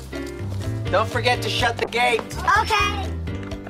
Don't forget to shut the gate. Okay.